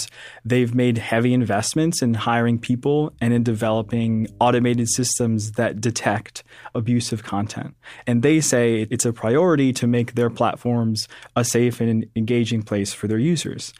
they've made heavy investments in hiring people and in developing automated systems that detect abusive content. And they say it's a priority to make their platforms a safe and engaging place for their users.